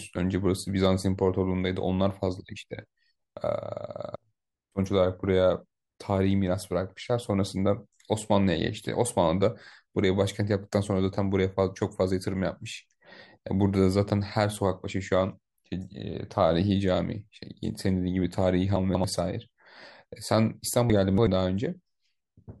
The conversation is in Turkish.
önce burası Bizans İmparatorluğu'ndaydı. Onlar fazla işte. Ee, sonuç olarak buraya tarihi miras bırakmışlar. Sonrasında Osmanlı'ya geçti. Osmanlı da buraya başkent yaptıktan sonra zaten buraya fazla, çok fazla yatırım yapmış. E, Burada da zaten her sokak başı şu an şey, e, tarihi cami, şey, senin dediğin gibi tarihi hamam vesaire. E, Sen İstanbul'a geldin mi daha önce?